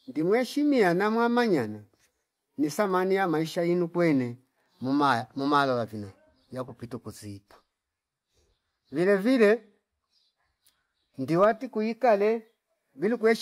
ndimwe shimia nama muamwa nyana ni samani ya maisha yinu kwene mumaya mumalola vino yakupitu kuzipa vile vile ngiwa tiku ikale vilu